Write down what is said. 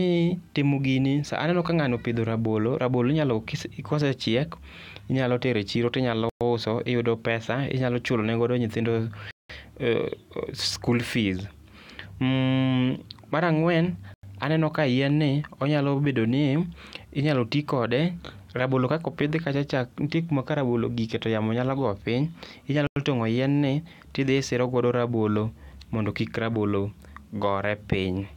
yudoni timo gini sa ,aneno ka ng'ano opidho rabolo, rabolo inyalo kosechiek, inyalo tere chiro tinyalo uso, iyudo pesa, inyalo chulo ne godo nyithindo skul fees. Mar ang'wen, aneno ka yienni onyalo bedo ni ,inyalo ti kode ,rabolo kaka opidhi kaka cha, nitie kuma ka rabolo ogike, to yamo nyalo go piny. Inyalo tong'o yienni tidhi isiro godo rabolo mondo kik rabolo gore piny.